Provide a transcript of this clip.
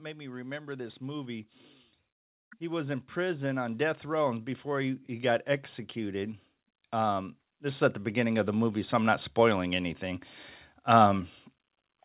made me remember this movie, he was in prison on death row before he, he got executed. Um, this is at the beginning of the movie, so I'm not spoiling anything. Um,